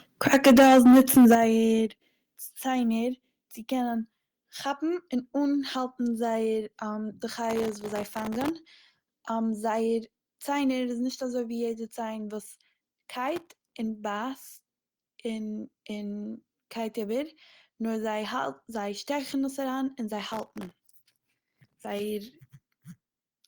קראקעידיילס נוצן זייער צ- ציינען צו קענען כאפן און אנהאלטן זייער די חיות וואס זיי פאנגען זייער ציינער איז נישט אזוי ווי יעדער ציין וואס קייעט און בייסט און און קייעט איבער נאר זיי הא זיי שטעכן עס אריין אין זיי האלטן, זייער